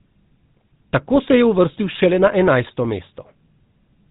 Tako se je uvrstil šele na enajsto mesto.